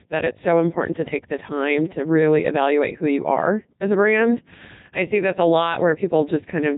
that it's so important to take the time to really evaluate who you are as a brand. I see this a lot where people just kind of